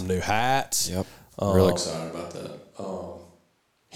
new hats. Yep. Um, Real excited about that. Um,